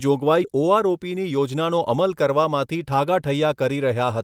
જોગવાઈ ઓઆરઓપીની યોજનાનો અમલ કરવામાંથી ઠાગાઠૈયા કરી રહ્યા